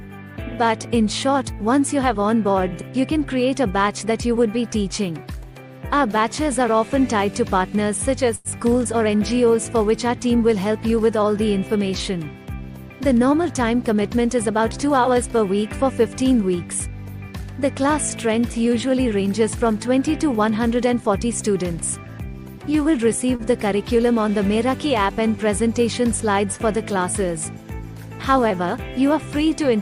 But, in short, once you have onboarded, you can create a batch that you would be teaching. Our batches are often tied to partners such as schools or NGOs for which our team will help you with all the information. The normal time commitment is about 2 hours per week for 15 weeks. The class strength usually ranges from 20 to 140 students. You will receive the curriculum on the Meraki app and presentation slides for the classes. However, you are free to